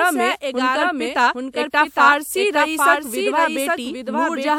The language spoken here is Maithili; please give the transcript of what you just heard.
सए एगारहमे हुनकर पिता एकटा फारसी रईसक विधवा बेटी नूरजहाँसँ